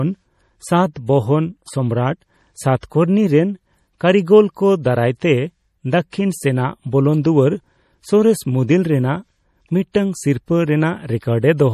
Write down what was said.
ᱥᱟᱛᱵᱟᱦᱚᱱ ᱥᱚᱢᱨᱟᱴ ᱥᱟᱛᱠᱚᱨᱱᱤ ᱨᱮᱱ ᱠᱟᱹᱨᱤᱜᱚᱞ ᱠᱚ ᱫᱟᱨᱟᱭ ᱛᱮ ᱫᱟᱹᱠᱷᱤᱱ ᱥᱮᱱᱟᱜ ᱵᱚᱞᱚᱱ ᱫᱩᱣᱟᱹᱨ ᱥᱚᱨᱮᱥ ᱢᱩᱫᱤᱨ ᱨᱮᱭᱟᱜ ᱢᱤᱫᱴᱟᱝ ᱥᱤᱨᱯᱟᱹ ᱨᱮᱱᱟᱜ ᱨᱮᱠᱚᱨᱰ ᱮ